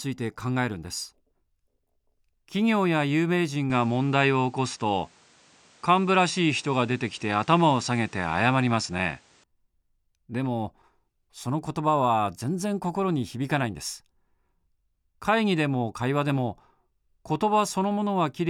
ついて考えるんです。企業や有名人が問題を起こすと、幹部らしい人が出てきて頭を下げて謝りますね。でも、その言葉は全然心に響かないんです。会議でも会話でも、言葉そのものはき